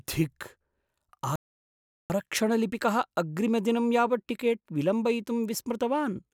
धिक्, आरक्षणलिपिकः अग्रिमदिनं यावत् टिकेट् विलम्बयितुं विस्मृतवान्,